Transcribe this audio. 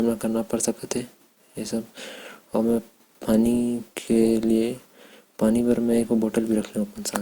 पानी बर एक टो बोतलो रखना